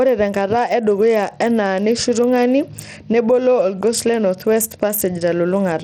Ore tenkata edukuya anaa neishu tung'ani, nebolo olgos le Northwest Passage telulungata.